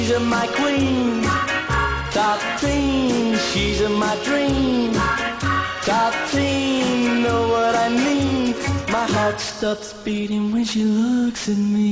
my queen. Top teen, she's my dream. teen heart stops beating when she looks at me.